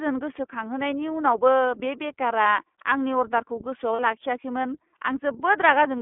गोजोन गोसोखांहोनायनि उनावबो बे बेकारआ आंनि अर्डारखौ गोसोआव लाखियाखैमोन, आं जोबोद रागा